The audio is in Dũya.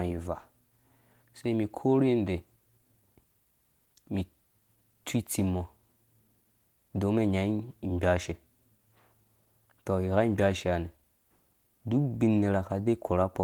ivaa sai mi korhe yanda mi tsu itsim mɔ don mɛn nya igbashe tɔh igha gbashe ha nɛ duk ubin nerha ka de korha kpo.